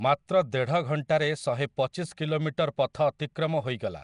ମାତ୍ର ଦେଢ଼ ଘଣ୍ଟାରେ ଶହେ ପଚିଶ କିଲୋମିଟର ପଥ ଅତିକ୍ରମ ହେଇଗଲା ।